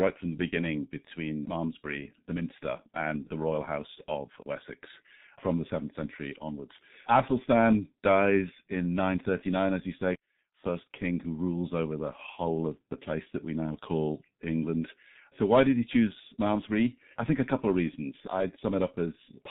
right from the beginning between Malmesbury, the Minster, and the royal house of Wessex from the 7th century onwards. Athelstan dies in 939, as you say first king who rules over the whole of the place that we now call England. So, why did he choose Malmesbury? I think a couple of reasons. I'd sum it up as